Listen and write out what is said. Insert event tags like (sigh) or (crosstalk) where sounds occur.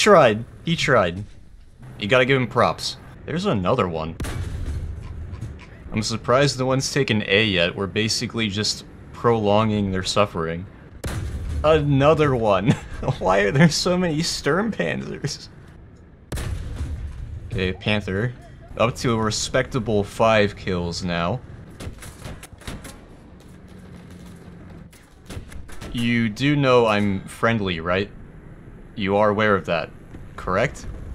tried. He tried. You gotta give him props. There's another one. I'm surprised no one's taken A yet. We're basically just prolonging their suffering. Another one. (laughs) Why are there so many Sturmpanzers? Okay, Panther. Up to a respectable five kills now. You do know I'm friendly, right? You are aware of that, correct?